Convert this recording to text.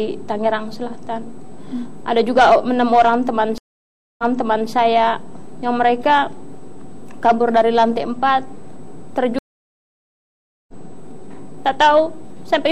di Tangerang Selatan hmm. ada juga enam orang teman saya yang mereka kabur dari lantai 4 terjun tak tahu sampai